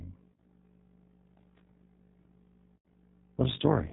What a story.